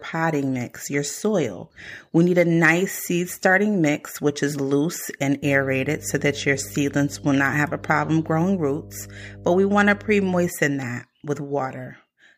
potting mix, your soil. We need a nice seed starting mix, which is loose and aerated so that your seedlings will not have a problem growing roots, but we want to pre moisten that with water.